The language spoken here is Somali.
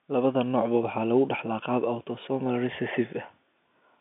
Labada noocba waxa lagu dhaxlaa qaab autosomal recessive ah.